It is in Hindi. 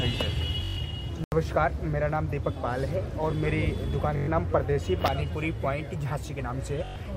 भाई से नमस्कार मेरा नाम दीपक पाल है और मेरी दुकान नाम परदेसी पानीपुरी पॉइंट झांसी के नाम से है